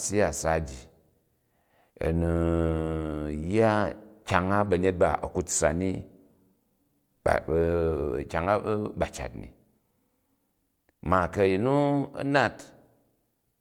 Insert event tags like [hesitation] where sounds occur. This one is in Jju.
siyasa ji, a̱ ni yya kyang a ba̱nyet ba a̱ ku tssa ni [hesitation] kajang a ba cat ni. Mo ku̱ a̱yin nu, a nap